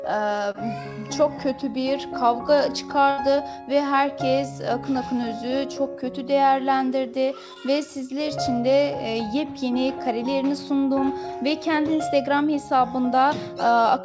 e, çok kötü bir kavga çıkardı ve her herkes Akın Akın Öz'ü çok kötü değerlendirdi ve sizler için de e, yepyeni karelerini sundum ve kendi Instagram hesabında e, Akın